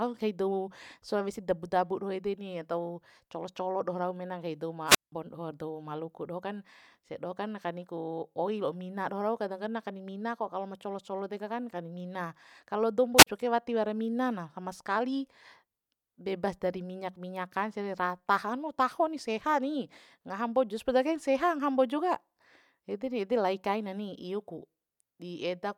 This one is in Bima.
au kai dou sulawesi dabo dabo doho ede ni atau colos colo doho rau mena nggahi dou mambon doho dou maluku doho kan sia doho kan kani ku oi la'o mina doho rau kadangkan na kani mina ko kalo ma colos colo deka kan kani mina kalo dou mbojo ke wati wara mina na samas kali bebas dari minyak minya kan sia re ra tahan taho ni seha ni ngaha mbojo spoda kain seha ngaha mbojo ka ede ni ede lai kaina ni iu ku di edake